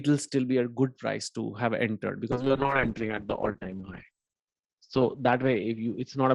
it'll still be a good price to have entered because you are not entering at the all time high so that way if you it's not a